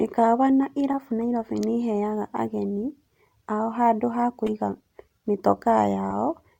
Mĩkawa na irabu Nairobi nĩheaga ageni ao handũ ha kũiga mitokaa yao